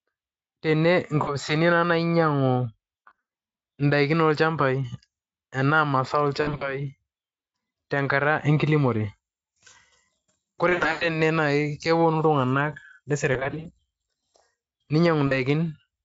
tene nkopisini naa nainyang'u ndaikin olchambai enaa mazao olchambai tenakata enkilimore. Kore naa tene naake keponu iltung'anak le sirkali, ninyang'u ndaikin